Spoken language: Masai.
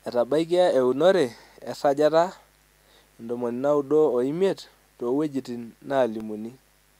Etabaikia eunore esajata e 95 too wuejitin naalimuni.